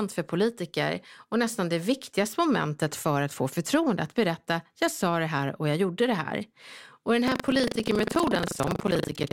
för politiker och nästan det viktigaste momentet för att få förtroende, att berätta jag sa det här och jag gjorde det här. Och den här politikermetoden som politiker